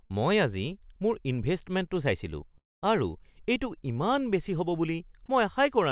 মই আজি মোৰ ইনভেষ্টমেণ্টটো চাইছিলোঁ আৰু এইটো ইমান বেছি হ'ব বুলি মই আশাই কৰা